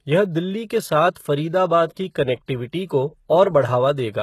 यह दिल्ली के साथ फ़रीदाबाद की कनेक्टिविटी को और बढ़ावा देगा।